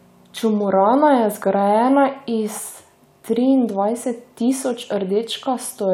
Čumurana je zgrajena iz triindvajset tisoč rdečkasto